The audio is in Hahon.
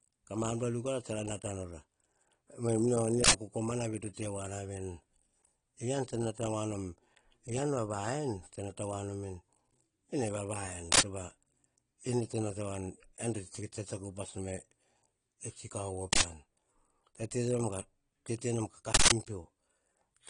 Ka ma ar buar veri kora tsara nata nora. Meo kokomana vei to tevoana veni, ean tsa nata voa nom, ean va, va en, nata voa nom veni, ene va, vaen. Sova ne to nata voa nu veni, ean to kita tsetseako upas nom e tsi kaovo pean. Tete no ka kasem pio, kita